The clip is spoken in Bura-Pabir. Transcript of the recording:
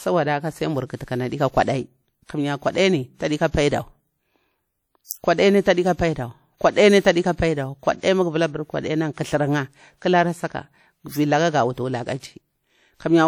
sabude haka sai nbur kuti kadi kah kwadai, kamiya kwadai ni tadika paidawa, kwadaini tadika, paidawa, kwadain ta'dika paidawa, kwadam magu pala kwadaini an kthlarnkha kulara sakah vilaka ga wutu wukanci kamiya